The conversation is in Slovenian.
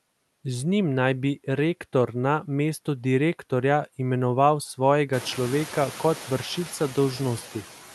Z njim naj bi rektor na mesto direktorja imenoval svojega človeka kot vršilca dolžnosti.